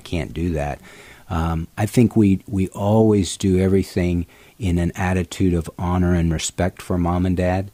can't do that." Um, I think we we always do everything in an attitude of honor and respect for mom and dad.